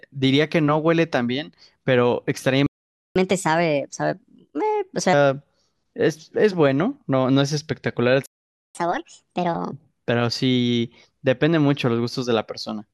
Diría que no huele tan bien pero extrañamente sabe, sabe, eh, o sea, es, es bueno, no, no es espectacular el sabor, pero, pero sí depende mucho de los gustos de la persona.